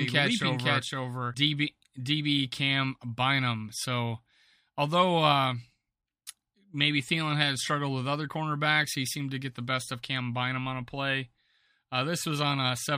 a leaping catch over DB, DB Cam Bynum. So although uh, maybe Thielen had struggled with other cornerbacks, he seemed to get the best of Cam Bynum on a play. Uh, this was on a seven